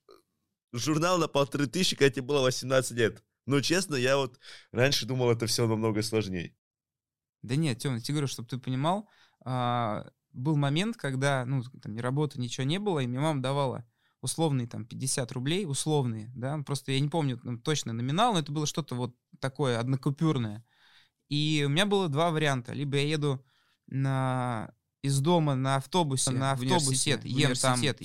э, журнал на полторы тысячи, когда тебе было 18 лет. Ну, честно, я вот раньше думал, это все намного сложнее. Да нет, Тём, я тебе говорю, чтобы ты понимал, а, был момент, когда, ну, там, ни работы, ничего не было, и мне мама давала условные там 50 рублей, условные, да, ну, просто я не помню там, ну, точно номинал, но это было что-то вот такое однокупюрное. И у меня было два варианта. Либо я еду на... из дома на автобусе в университет, ем там в